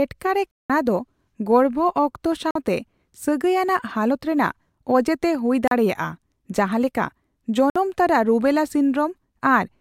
ᱞᱮᱴᱠᱟ ᱨᱮ ᱠᱟᱬᱟ ᱫᱚ ᱜᱚᱨᱵᱷᱚ ᱚᱠᱛᱚ ᱥᱟᱣᱛᱮ ᱥᱟᱹᱜᱟᱹᱭᱟᱱᱟᱜ ᱦᱟᱞᱚᱛ ᱨᱮᱱᱟᱜ ᱚᱡᱮ ᱛᱮ ᱦᱩᱭ ᱫᱟᱲᱮᱭᱟᱜᱼᱟᱹ ᱡᱟᱦᱟᱸ ᱞᱮᱠᱟ ᱡᱚᱱᱚᱢᱛᱟᱨᱟ ᱨᱩᱵᱮᱞᱟ ᱥᱤᱱᱰᱨᱚᱢ ᱟᱨ